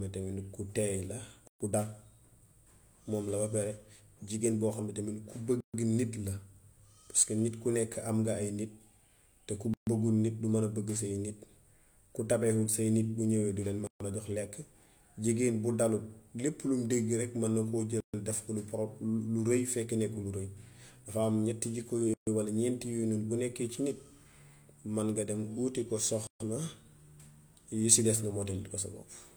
ne nit ku teey la, ku dal moom la ba pare, jigéen boo xam ne tamit ku bëgg nit la paska nit ku nekk am nga ay nit, te ku bëggut nit du man a bëgg say nit. Ku tabewut say nit bu ñëwee du leen man a jox lekk. Jigéen bu dalut, lépp lum dégg rekk man na koo def poro lu rëy fekk nekkul lu rëy. Dafa am ñetti jikko walla ñeent yooyu noonu bu nekkee ci nit, man nga dem wuti ko soxna li si des nga mottalil ko sa bopp.